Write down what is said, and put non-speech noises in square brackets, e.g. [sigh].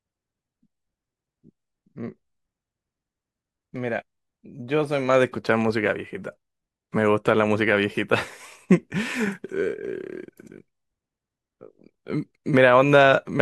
M- mira, yo soy más de escuchar música viejita. Me gusta la música viejita. [laughs] Eh, m- Mira, onda, me